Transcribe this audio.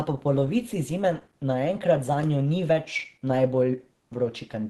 po polovici zime naenkrat zanjo ni več najbolj vroči